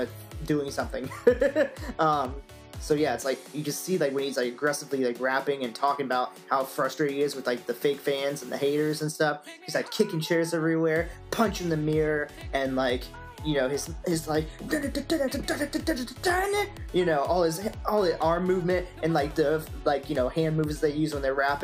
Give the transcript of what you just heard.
doing something. um, so yeah, it's like you just see like when he's like aggressively like rapping and talking about how frustrated he is with like the fake fans and the haters and stuff. He's like kicking chairs everywhere, punching the mirror, and like you know his his like you know all his all the arm movement and like the like you know hand movements they use when they're rapping.